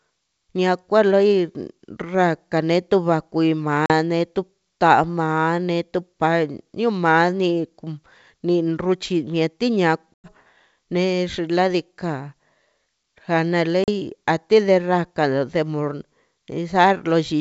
nia kwa loi rraka neto ba akwi manet to pa net to pan nio mani kon riunuchin mieti niakwa nex ladika jana lei a ti le rraka demor isa lo